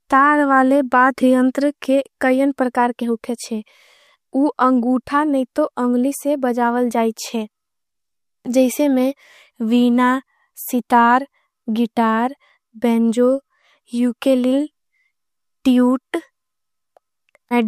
तार वाले बाध यंट्र के कईयन परकार के होगैच्छे। उ अंगूठा नहीं तो अंगली से बजावल जाईच्छे जैसे। में veena, sitar, guitar, banjo, ukulele. टीउट,